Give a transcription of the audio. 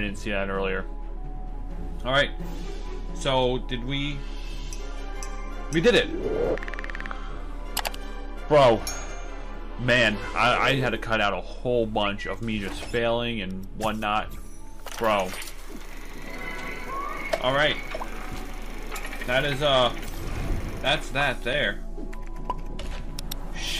didn't see that earlier. All right. So did we, we did it. Bro, man, I, I had to cut out a whole bunch of me just failing and whatnot. Bro. All right. That is, uh... That's that there.